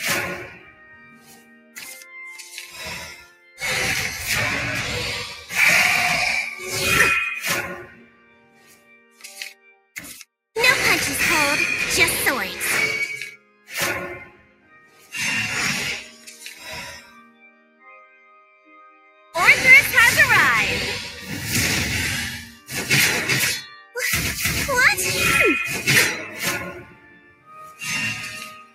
No punches, Cold. Just so